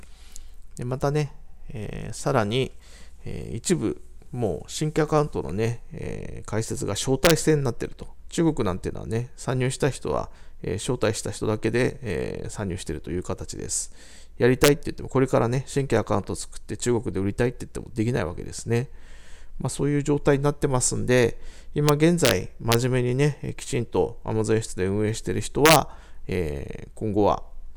でまたね、えー、さらに、えー、一部、もう新規アカウントのね、えー、解説が招待制になってると。中国なんていうのはね、参入した人は、え招待した人だけで、え参入してるという形です。やりたいって言っても、これからね、新規アカウントを作って中国で売りたいって言ってもできないわけですね。まあ、そういう状態になってますんで、今現在、真面目にね、きちんと Amazon 室で運営してる人は、えー、今後は